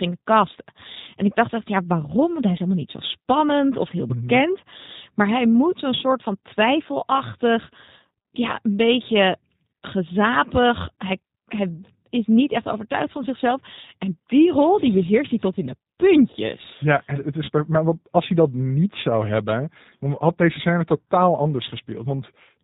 gingen casten. En ik dacht echt, ja, waarom? Want hij is helemaal niet zo spannend of heel mhm. bekend. Maar hij moet zo'n soort van twijfelachtig, ja, een beetje gezapig. Hij, hij is niet echt overtuigd van zichzelf. En die rol, die beheerst hij tot in de puntjes. Ja, en het is, maar want als hij dat niet zou hebben, dan had deze scène totaal anders gespeeld. Want